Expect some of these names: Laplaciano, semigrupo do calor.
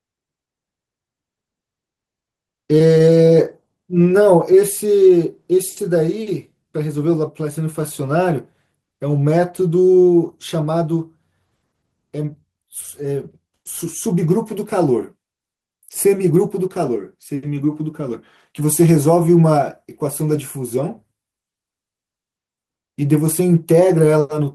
É, não, esse, esse daí, para resolver o Laplaciano fracionário, é um método chamado é, é, su- subgrupo do calor. Semigrupo do calor, semigrupo do calor, que você resolve uma equação da difusão e daí você integra ela no